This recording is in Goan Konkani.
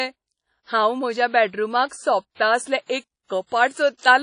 हांव म्हज्या बॅडरूमाक सोबता असलें एक कपाट सोदतालों.